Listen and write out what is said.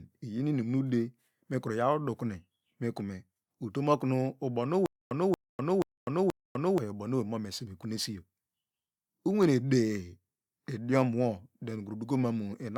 iyinu ikuru yaw dukune mikune utomoknu ubonu oyobonu owey omese mekunesi unwane di idiomwo then udokomanu ina